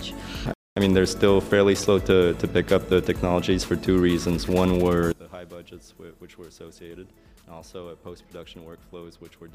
I mean, they're still fairly slow to, to pick up the technologies for two reasons. One were the high budgets which were associated, and also post-production workflows which were